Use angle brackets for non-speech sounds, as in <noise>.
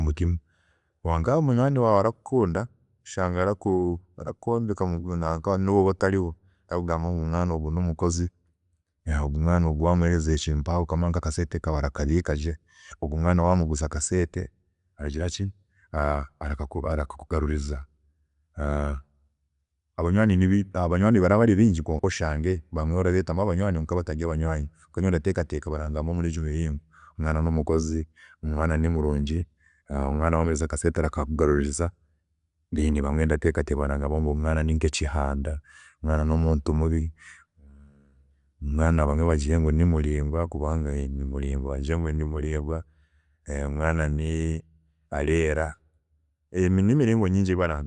omutima kwonka waaba oyine munywaani waawe arakukunda, orashanga arakwombeka nobu wakuba otariho arakugambaho ngu omwaana ogu nomukozi, omwana ogu wamuguza akasente arakakugaruriza, <hesitation> abanywaani baraba bari bingi kwonka oshange abamwe orabeetamu abanywaani kwonka batari banywaani kwonka nyowe ndateekateeka ngu barangambaho muri egyo miringo ngu omwaana nomukozi, omwana nimuringwa, omwaana wamuguza akasente arakakugaruriza, kandi abandi ndateekateeka ngu barangambaho ngu omwaana nekihanda, omwaana nomuntu mubi, omwaani bagire ngu nimuringwa, kubanga ndi muringwa, omwaana areera, nemiringo mingi eyi